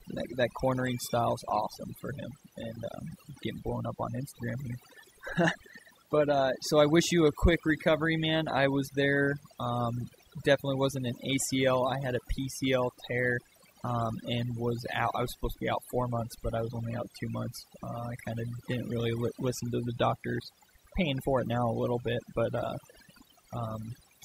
That that cornering style is awesome for him, and um, getting blown up on Instagram here. but uh, so I wish you a quick recovery, man. I was there. Um, definitely wasn't an ACL. I had a PCL tear. Um, and was out. I was supposed to be out four months, but I was only out two months. Uh, I kind of didn't really li- listen to the doctors. Paying for it now a little bit, but uh, um,